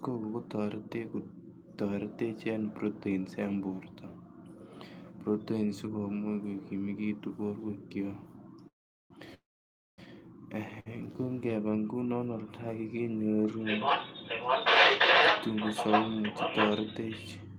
ko toretech en proteins borto, proteins sikomuch ko kimegitun borwekyok um ko ngebee ngunon olda age ngunon kenyoru kitunguu saumu che toretech